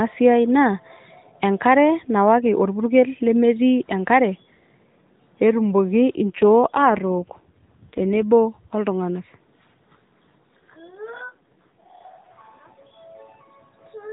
pisha naa enkare nawaiki orpukel lemetii enkare petumoki inchoo atook tenebo oltunganak.